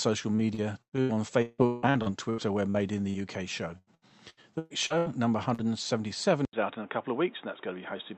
social media too, on Facebook and on Twitter. where Made in the UK Show. The next show, number 177, is out in a couple of weeks, and that's going to be hosted by